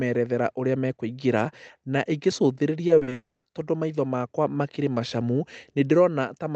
kũmerethera ũrĩa mekũingĩra. Na ingĩcũthĩrĩria wega tondũ maitho makwa makĩrĩ macamu, nĩ ndĩrona ta